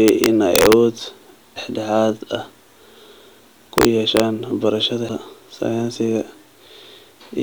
in ay awood dhexdhexaad ah ku yeeshaan barashada sayniska,